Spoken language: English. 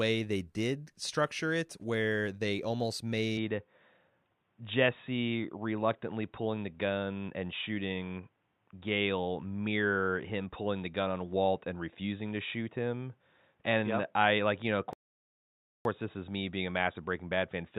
way they did structure it where they almost made Jesse reluctantly pulling the gun and shooting Gale mirror him pulling the gun on Walt and refusing to shoot him. And yep. I like, you know, of course, this is me being a massive Breaking Bad fan,